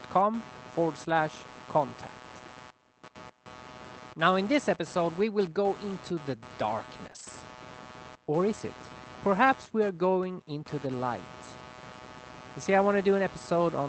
forward slash contact. Now, in this episode, we will go into the darkness. Or is it? Perhaps we are going into the light. You see, I want to do an episode on